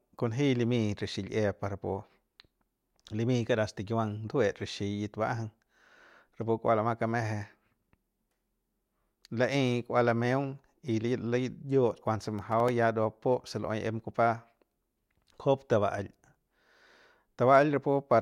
kunji limy re xil'ie par rapu limi kara stikiuang nduet rixi yit ba'ajang rapu kua lama kameje laey kua lameung y li li liyiut kuanse majau ya ndua pup se em kupa kujup taba'ail tabail rapu para